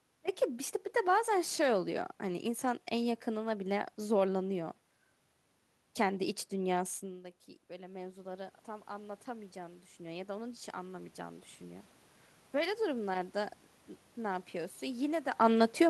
Peki işte bir de bazen şey oluyor. Hani insan en yakınına bile zorlanıyor. Kendi iç dünyasındaki böyle mevzuları tam anlatamayacağını düşünüyor ya da onun hiç anlamayacağını düşünüyor. Böyle durumlarda ne yapıyorsun? Yine de anlatıyor